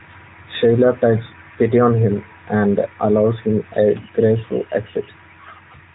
Sheila takes pity on him and allows him a graceful exit.